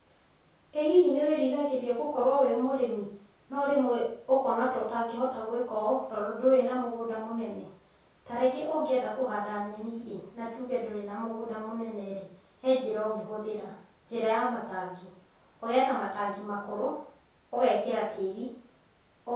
Ĩĩ hihi nĩwĩriragĩria gũkorwo wĩ mũrĩmi? Norĩmwe ũkona ta ũtangĩhota gwĩka ũũ tondũ ndũrĩ na mũgunda mũnene? Tarĩngĩ ũngĩenda kũhanda nyeni rĩ natuge ndũrĩ na mũgũnda mũnene rĩ he njĩra ũngĩhũthira, njĩra ya matangi, ũgetha matagi makũrũ, ũgekĩra tĩri